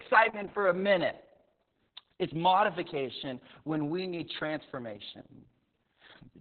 excitement for a minute. It's modification when we need transformation.